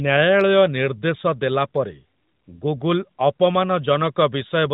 ନ୍ୟାୟାଳୟ ନିର୍ଦ୍ଦେଶ ଦେଲା ପରେ 'ଗୁଗୁଲ୍' ଅପମାନ ଜନକ